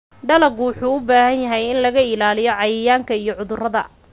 Dalaggu wuxuu u baahan yahay in laga ilaaliyo cayayaanka iyo cudurrada.